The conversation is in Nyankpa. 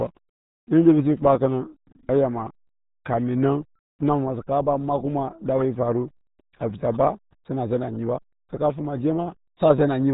ba inde embi se kpaa kenan aya ma, kamin nan ona ama kaa ba makpu ema ede awaa evanu a vica ba, sa ze na anyi ba sa ka fu ma je ma sa na zɛ na nyi